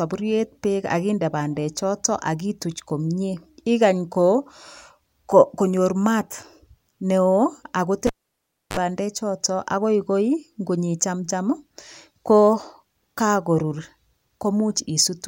sapuriet peek akonyinde bandechoto akituch komyee ikany konyor maat neoo akotepi bande choto akoi koingichamcham kokakorur komuch isutu